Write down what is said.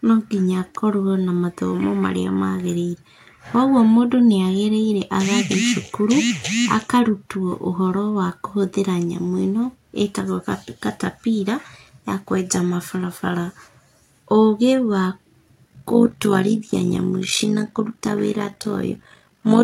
no nginya akorwo na mathomo marĩa magĩrĩire, kogwo mũndũ nĩ agĩrĩire agathiĩ cukuru, akarutwo ũhoro wa kũhũthĩra nyamũ ĩno ĩtagwo caterpillar ya kweja mabarabara, ũgĩ wa gũtwarithia nyamũ ici na kũruta wĩra ta ũyũ, mũndũ